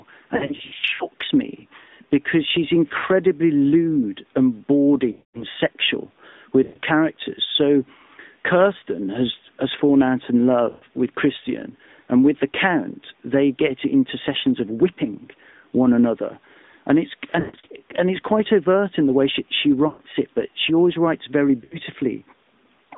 And then she shocks me because she's incredibly lewd and bawdy sexual with characters. So Kirsten has, has fallen out in love with Christian, and with the Count, they get into sessions of whipping one another and it's and it's and it's quite overt in the way she, she writes it, but she always writes very beautifully.